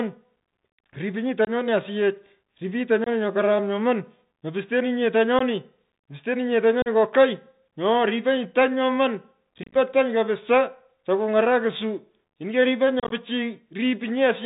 ripinyi tanyoni asiyech. riponyi tanyoni nyo karam nyoman mopusteninyinye tanyoni kokai. nyo riponyi tany nyoman. ripo rany kapisa takuny; arukin suu. nyini keriponyi nyo pichiy. ripinyi asiyech